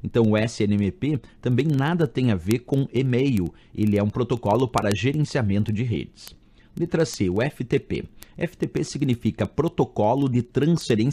Então o SNMP também nada tem a ver com e-mail, ele é um protocolo para gerenciamento de redes. Letra C, o FTP. FTP significa Protocolo de Transferência